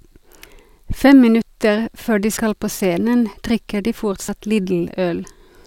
Fem minutter før de skal på scenen drikker de fortsatt Lidl-øl.